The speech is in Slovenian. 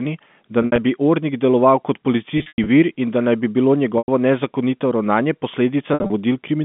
da naj bi Ornig deloval kot policijski vir in da naj bi bilo njegovo nezakonito ravnanje posledica navodil